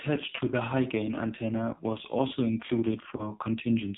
attached to the high-gain antenna, was also included for contingencies.